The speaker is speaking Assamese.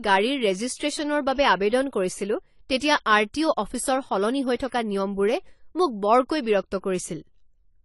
গাড়ীৰ ৰেজিষ্ট্ৰেশ্যনৰ বাবে আৱেদন কৰিছিলো তেতিয়া আৰটিঅ' অফিচৰ সলনি হৈ থকা নিয়মবোৰে মোক বৰকৈ বিৰক্ত কৰিছিল।